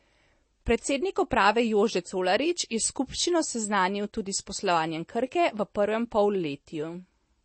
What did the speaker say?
Predsednik uprave Jože Colarič je skupščino seznanil tudi s poslovanjem Krke v prvem polletju.